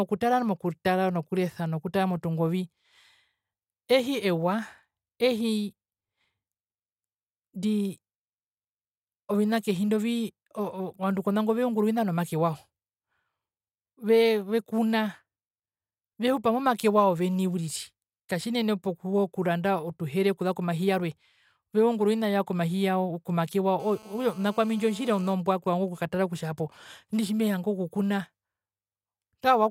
mokutara nokulesa nokutara motungovi ehi ewa ehi ndi ovina kehi ndo vii ovandu konango veungura ovina nomake wao ve vekuna vehupa momake wao veni uriri katjinene owo kuranda otuhere okuza komahi yarwe veungura ovinavyao komahi yao komake wao okutja ona kwami ndjo otjiri ona ombwa okuvanga okukatara kutja hapo indi tjimevanga okukuna tara ove